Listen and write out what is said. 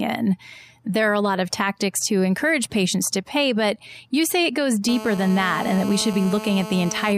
in. There are a lot of tactics to encourage patients to pay, but you say it goes deeper than that and that we should be looking at the entire